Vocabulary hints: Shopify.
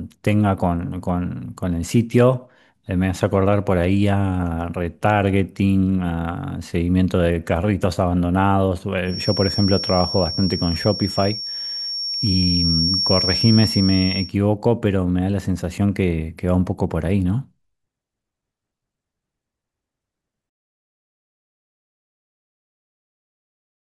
tenga con, con- con el sitio, eh, me hace acordar por ahí a retargeting, a seguimiento de carritos abandonados. Eh, yo, por ejemplo, trabajo bastante con Shopify y mm, corregime si me equivoco, pero me da la sensación que, que va un poco por ahí, ¿no?